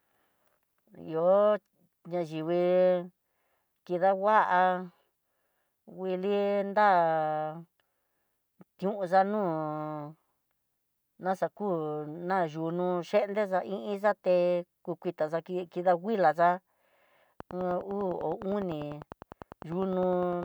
ihó nayivii kidangua nguili nrá, tión xanúu naxaku nayunú chendé na xa iin xa té ku kuitá kida nguilá ndá u uu no oni, yunú